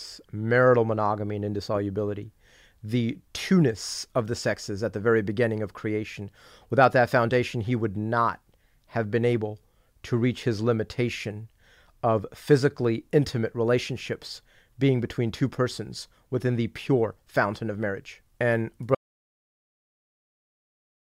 marital monogamy and indissolubility, the two-ness of the sexes at the very beginning of creation. Without that foundation, he would not have been able to reach his limitation of physically intimate relationships being between two persons within the pure fountain of marriage. And, brothers